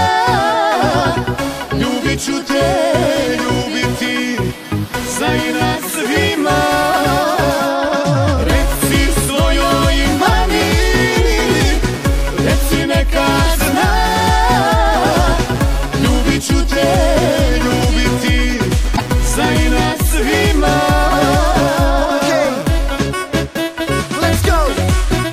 Ljubit ću te, ljubiti Za i nas